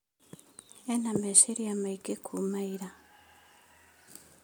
Ena meeciria maingĩ kuuma ira